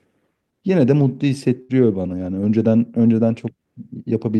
Yine de mutlu hissettiriyor bana yani. Önceden önceden çok yapabildiğim